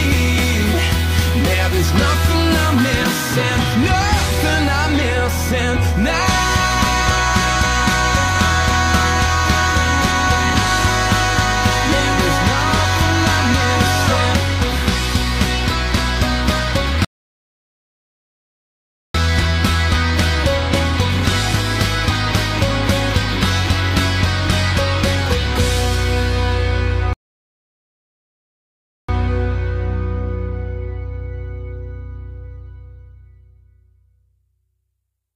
나